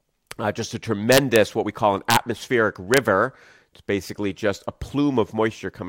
Uh, just a tremendous, what we call an atmospheric river it's basically just a plume of moisture coming